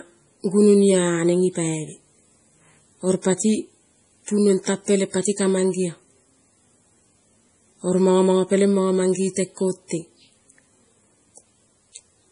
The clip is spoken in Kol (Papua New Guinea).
gunoni,-o- anen nipaibe oro pati punuon tan kopat ka mangene oro mono ko mangeten kon ten,